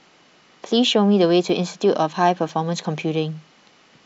please show me the way to Institute of High Performance Computing